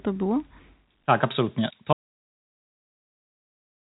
to było? Tak, absolutnie. To